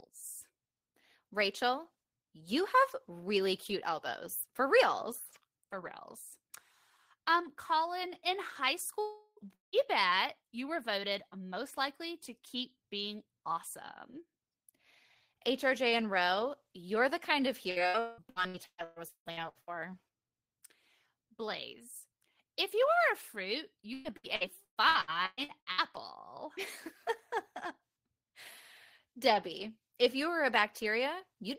Rachel, you have really cute elbows for reals. For reals. Um, Colin, in high school, bet you were voted most likely to keep being awesome. HRJ and Roe, you're the kind of hero Bonnie Tyler was holding out for. Blaze, if you were a fruit, you would be a fine apple. Debbie, if you were a bacteria, you'd